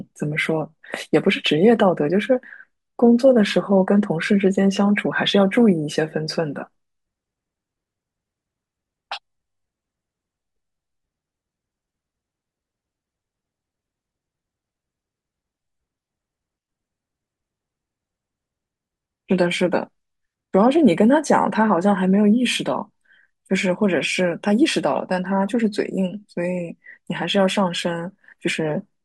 怎么说，也不是职业道德，就是工作的时候跟同事之间相处还是要注意一些分寸的。是的，是的，主要是你跟他讲，他好像还没有意识到，就是或者是他意识到了，但他就是嘴硬，所以你还是要上升，就是